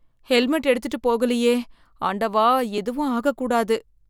Helmet எடுத்துட்டு போகலியே. ஆண்டவா எதுவும் ஆக கூடாது.